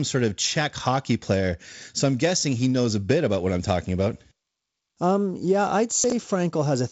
sort of Czech hockey player. So I'm guessing he knows a bit about what I'm talking about. Um, yeah, I'd say Frankl has a